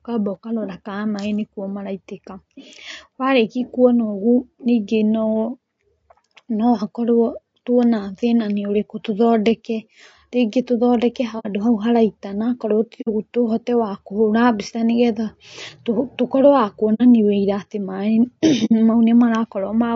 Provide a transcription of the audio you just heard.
ũkamba ũkarora kana nĩkuo maĩ maraitĩka, warĩkia kuona ũguo nyingĩ no hakorwo tuona thĩna nĩ ũrĩkũ tũthondeke, rĩngĩ tũthondeke handũ hau haraita na akorwo ti ũguo tũhote wa kũhũra mbica na tũkorwo wa kuonania ũira atĩ maĩ mau nĩ marakorwo ma